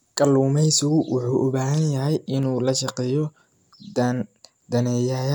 Kalluumeysigu wuxuu u baahan yahay inuu la shaqeeyo daneeyayaasha